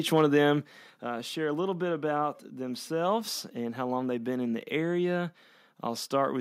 each one of them uh, share a little bit about themselves and how long they've been in the area I'll start